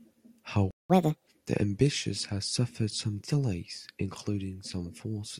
However, the ambition has suffered some delays, including some false